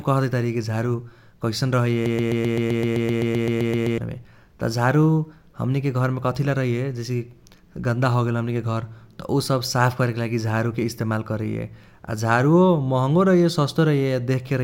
कहदेइततारी कि झारू कैसन रहैये घरमे । त झारू हमनीके घरमे कथिला रहैए जैसे कि गन्दा होगेल हमनीके घर त उसब साफ करेके लागि झारूके इस्तमाल करैये। आ झारू महँगो रहैये सस्तो रहैये देखके